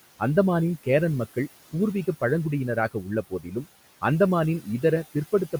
அந்தமானின் Karen மக்கள் பூர்வீகப் பழங்குடியினராக உள்ளபோதிலும், அந்தமானின் இதர பிற்படுத்தப்பட்டோர்